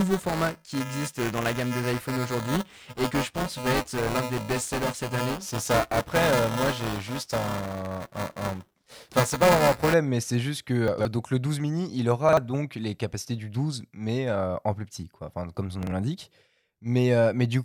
nouveau format qui existe dans la gamme des iPhones aujourd'hui, et que je pense va être l'un des best-sellers cette année. C'est ça, après, moi j'ai juste un Enfin, c'est pas vraiment un problème, mais c'est juste que euh, donc le 12 mini, il aura donc les capacités du 12, mais euh, en plus petit, quoi. Enfin, comme son nom l'indique. Mais, euh, mais du